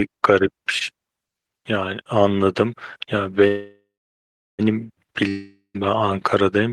garip. Yani anladım. Ya benim ben Ankara'dayım.